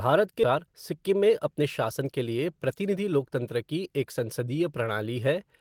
भारत के अनुसार, सिक्किम में अपने शासन के लिए प्रतिनिधि लोकतंत्र की एक संसदीय प्रणाली है